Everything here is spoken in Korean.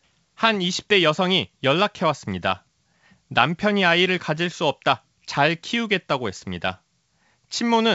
한 20대 여성이 연락해왔습니다. 남편이 아이를 가질 수 없다. 잘 키우겠다고 했습니다. 친모는